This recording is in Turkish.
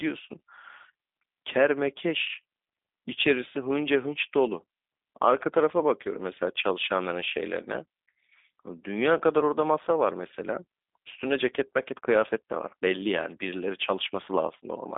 Gidiyorsun. Kermekeş. içerisi hınca hınç dolu. Arka tarafa bakıyorum mesela çalışanların şeylerine. Dünya kadar orada masa var mesela. Üstüne ceket maket kıyafet de var. Belli yani birileri çalışması lazım normalde